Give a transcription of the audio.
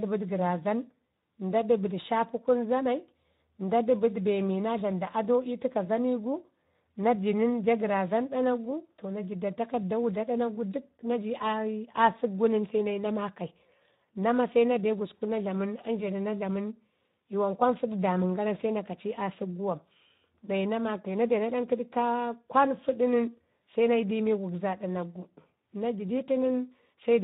dəbəɗ gərrzam nda ɗəbəɗ shati kunu zanai nda bəbəɗ be mi nda dlama du ado i təka zani gu, na ji nən ja gərrazan ɗanak gu, to na ji ja takarrda ɗanak gu dək na ji aasək gu nən nayi masai makai na mase nade na dlamu nəni amzharu naa dlamu nəni yuwan kwan fuɗu daamən gara nən se na kaci aasək gu wam nayi naa maakai, na de naa ɗankə du ka kwan fuɗu nən se nayi i mi gugza ɗanak gu, na ji di lu nən se